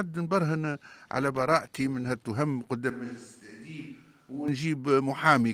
نبرهن على براءتي من هالتهم قدام مجلس التأديب ونجيب محامي